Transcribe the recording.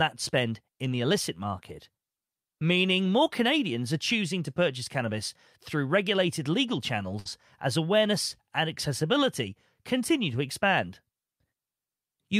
that spent in the illicit market, meaning more Canadians are choosing to purchase cannabis through regulated legal channels as awareness and accessibility continue to expand. You